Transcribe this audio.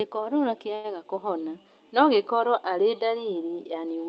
Gĩkorora kĩaga kũhona nogĩkorwo arĩ ndariri ya